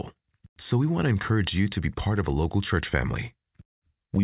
So we want to encourage you to be part of a local church family. We